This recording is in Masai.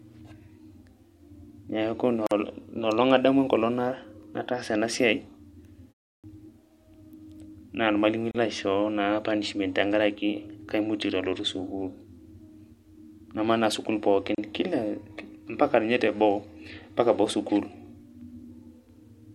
Neeku ina olong' adamu enkolong' nataasa ena siai naa ormalimui laishoo naa punishment tenkaraki kaimutie itu alotu sukuul. Namanaa sukuul pookin kila mpaka nye teboo mpaka boo sukuul.